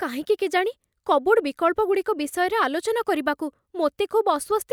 କାହିଁକି କେଜାଣି, କପ୍‌ବୋର୍ଡ୍ ବିକଳ୍ପଗୁଡ଼ିକ ବିଷୟରେ ଆଲୋଚନା କରିବାକୁ ମୋତେ ଖୁବ୍ ଅସ୍ଵସ୍ତି